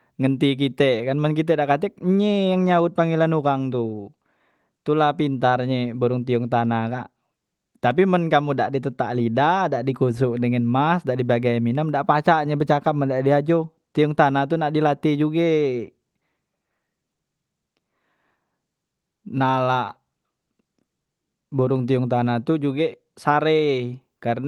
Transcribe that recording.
Ngenti kite kan men kite dak katek nye yang nyaut panggelan wang tu, tula pintar nye borong tiyung tanah kak tapi men kamu dak di tetak lidah dak di kosok dengan emas dak di bagai minom dak pacak nye becakap men dak di ajo, tiyung tanah tu nak dilatih juge, nalak burung tiyung tanah tu juge sareh karne